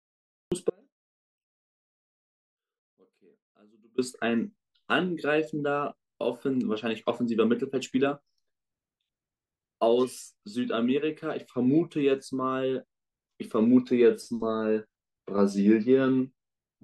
aktiv Fußball? bist ein angreifender, offen, wahrscheinlich offensiver Mittelfeldspieler aus Südamerika. Ich vermute jetzt mal, ich vermute jetzt mal Brasilien